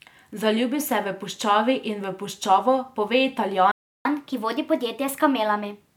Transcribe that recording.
Zaljubil se je v puščavi in v puščavo, pove Italijan, ki vodi podjetje s kamelami.